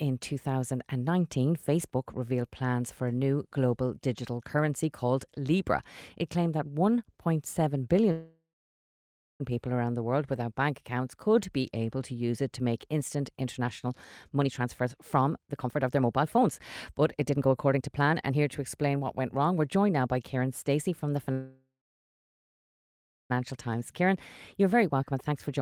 in 2019, Facebook revealed plans for a new global digital currency called Libra. It claimed that 1.7 billion people around the world without bank accounts could be able to use it to make instant international money transfers from the comfort of their mobile phones. But it didn't go according to plan. And here to explain what went wrong, we're joined now by Kiran Stacey from the Financial Times. Kieran, you're very welcome and thanks for